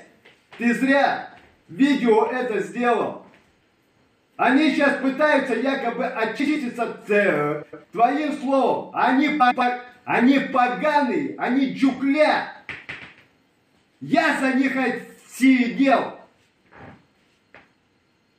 Ты зря видео это сделал. Они сейчас пытаются якобы очиститься э, твоим словом. Они, по, они поганые, они джукля. Я за них сидел.